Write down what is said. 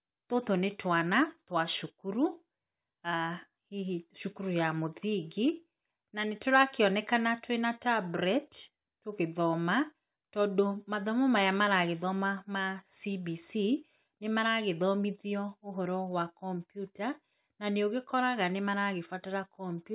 Tũtũ nĩ twana twa cukuru, hihi cukuru ya mũthingi, na nĩ tũrakĩonekana twĩna tablet, tũgĩthoma, tondũ mathomo maya maragĩthoma ma CBC, nĩ maragĩthomithio ũhoro wa kompyuta, na nĩ ũgĩkoraga nĩmaragĩbatara kompyuta,